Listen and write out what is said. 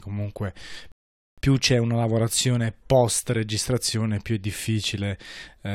comunque più c'è una lavorazione post registrazione, più è difficile eh,